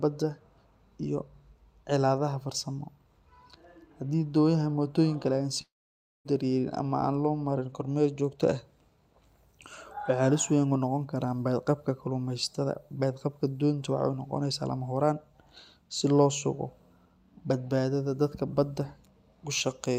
badaa iyo ciladaha farsamo, hadhii donyaha motoyinka leh si lodaryelin ama an lomatin kormel jogto ah, wahalis weyn unogon karan baad qabka kalumeysatada badqabka donta waxa nogoneysa lamahuran, si losugo badbadada dadka badaa ushageya.